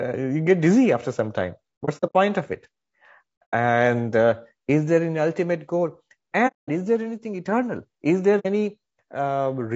Uh, you get dizzy after some time. What's the point of it? And uh, is there an ultimate goal? And is there anything eternal? Is there any uh,